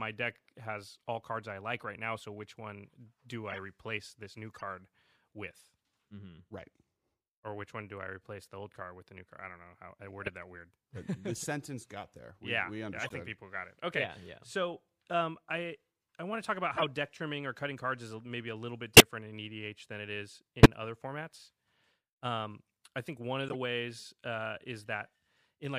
my deck has all cards I like right now. So which one do I replace this new card with? Mm-hmm. Right. Or which one do I replace the old card with the new card? I don't know how I worded that weird. the sentence got there. We, yeah, we understood. I think people got it. Okay. Yeah. yeah. So um, I I want to talk about how deck trimming or cutting cards is maybe a little bit different in EDH than it is in other formats. Um, I think one of the ways uh, is that in like